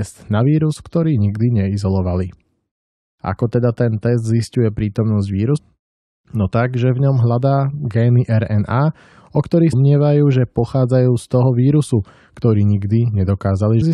test na vírus, ktorý nikdy neizolovali. Ako teda ten test zistuje prítomnosť vírusu? No tak, že v ňom hľadá gény RNA, o ktorých domnievajú, že pochádzajú z toho vírusu, ktorý nikdy nedokázali,